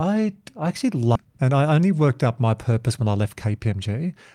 I, I actually love And I only worked out my purpose when I left KPMG.